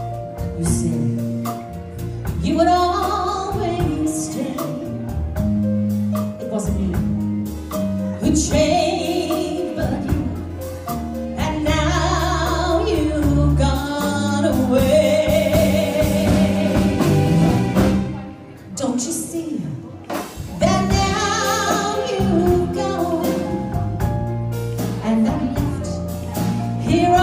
You said you would always stay. It wasn't me who changed, but you. And now you've gone away. Don't you see?